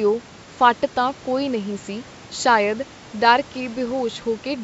ਦਿਓ ਫੱਟ ਤਾਂ ਕੋਈ ਨਹੀਂ ਸੀ ਸ਼ਾਇਦ ਡਰ ਕੇ ਬੇਹੋਸ਼ ਹੋ ਕੇ